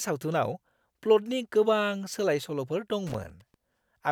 सावथुनाव प्लटनि गोबां सोलाय-सोल'फोर दंमोन।